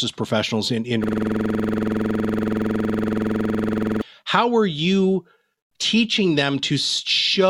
professionals in, in how are you teaching them to show